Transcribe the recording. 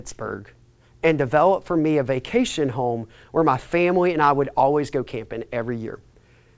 Pittsburgh and develop for me a vacation home where my family and I would always go camping every year.